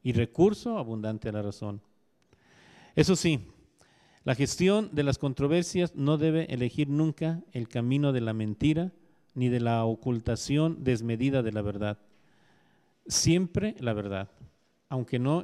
y recurso abundante a la razón. Eso sí, la gestión de las controversias no debe elegir nunca el camino de la mentira, ni de la ocultación desmedida de la verdad. Siempre la verdad, aunque no